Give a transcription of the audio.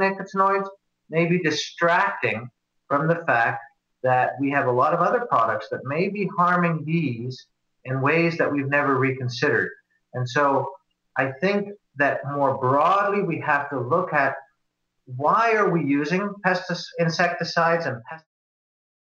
neonicotinoids may be distracting from the fact that we have a lot of other products that may be harming bees in ways that we've never reconsidered. And so I think that more broadly, we have to look at why are we using insecticides and pesticides in general,